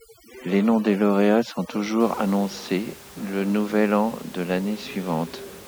Les noms des lauréats sont toujours annoncés le Nouvel An de l'année suivante.